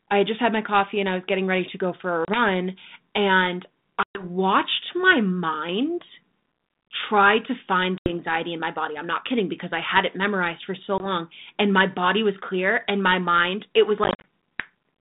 I had just had my coffee and I was getting ready to go for a run and watched my mind try to find anxiety in my body. I'm not kidding because I had it memorized for so long and my body was clear and my mind, it was like,